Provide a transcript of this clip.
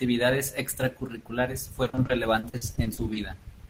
actividades extracurriculares fueron relevantes en su vida.